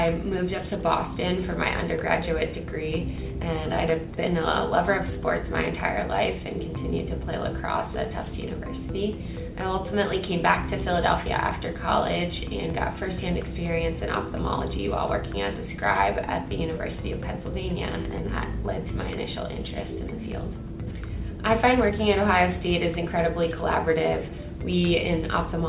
moved up to Boston for my undergraduate degree, and I'd been a lover of sports my entire life and continued to play lacrosse at Tufts University. I ultimately came back to Philadelphia after college and got firsthand experience in ophthalmology while working as a scribe at the University of Pennsylvania, and that led to my initial interest in the field. I find working at Ohio State is incredibly collaborative. We in ophthalmology